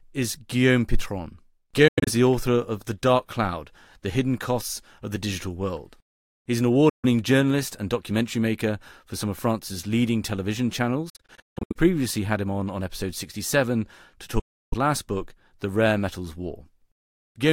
is Guillaume Pitron. Guillaume is the author of The Dark Cloud The Hidden Costs of the Digital World. He's an award winning journalist and documentary maker for some of France's leading television channels, and we previously had him on on episode 67 to talk last book, The Rare Metals War. Guillaume's